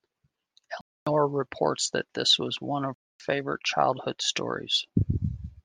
Eleanor reports that this was one of favourite childhood stories.